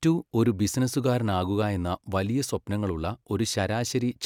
ഒരു ബിസിനസുകാരനാകുകായെന്ന വലിയ സ്വപ്നങ്ങളുള്ള ഒരു ശരാശരി